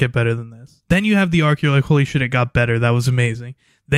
get better than this. Then you have the Ark. You're like holy shit, it got better. That was amazing. Then